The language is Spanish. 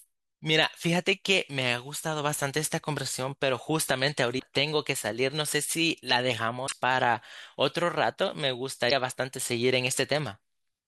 Mira, fíjate que me ha gustado bastante esta conversación, pero justamente ahorita tengo que salir. No sé si la dejamos para otro rato. Me gustaría bastante seguir en este tema.